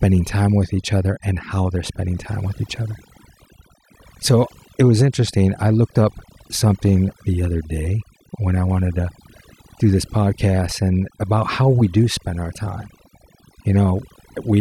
spending time with each other and how they're spending time with each other. So it was interesting. I looked up something the other day when I wanted to do this podcast and about how we do spend our time. You know, we